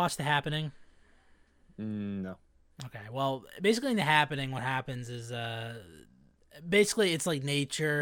watched the happening mm, no okay well basically in the happening what happens is uh basically it's like nature